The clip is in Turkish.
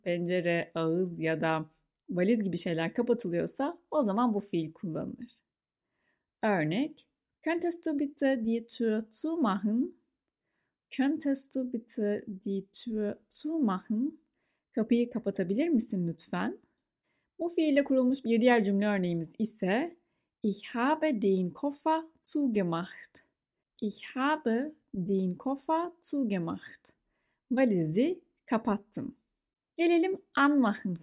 pencere, ağız ya da valiz gibi şeyler kapatılıyorsa o zaman bu fiil kullanılır. Örnek Könntest du bitte die Tür zumachen? Könntest du bitte die Tür zumachen? Kapıyı kapatabilir misin lütfen? Bu fiille kurulmuş bir diğer cümle örneğimiz ise Ich habe den Koffer zugemacht. Ich habe den Koffer zugemacht. Valizi kapattım. Gelelim anmahın